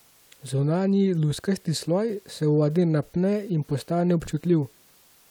Zunanji, luskasti sloj se v vodi napne in postane občutljiv.